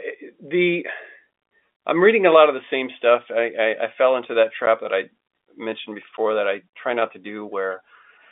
the I'm reading a lot of the same stuff. I, I, I fell into that trap that I mentioned before that I try not to do, where